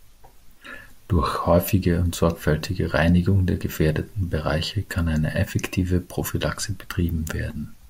Durch häufige und sorgfältige Reinigung der gefährdeten Bereiche kann eine effektive Prophylaxe betrieben werden.